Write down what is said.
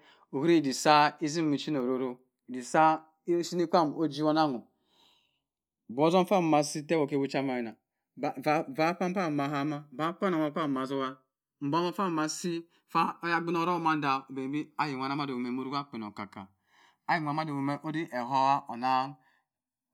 uhuri idik sah mme cheno aroro edik sah ushini kwan muh ijibhori onunsho busum phamasi tewo hewochamana va pah mahama bah ekwanen nwa kwa kwam mah atogha mbong fah mah asi fah oyagbin otomanda abemi ayok mma oruwa akperi oko-kka oyak nwa mma udumeh ede heh ehuha onang